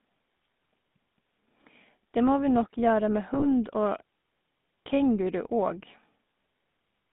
Det må vi nok gjøre med hund og kenguru og.